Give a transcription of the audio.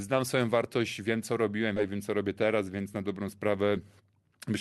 znam swoją wartość, wiem co robiłem, wiem co robię teraz, więc na dobrą sprawę Myślę,